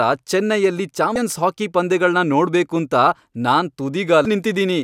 ಚೆನ್ನೈಯಲ್ಲಿ champions hockey ಪಂದ್ಯಗಳ್ನ ನೋಡ್ಬೇಕೂಂತ ನಾನ್ ತುದಿಗಾಲಲ್ಲ್ ನಿಂತಿದೀನಿ.